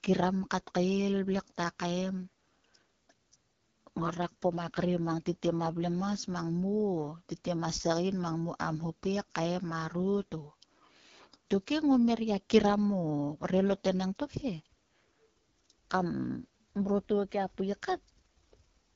kiram kat kaem. Ngora kpom a kre mang tete ma vlemas mang ngmo o tete ma sagam kam hopâ he kaem marot o. Tokhe ngom her gia kiram o relot entok he. Kam mrot oguo kia pui kat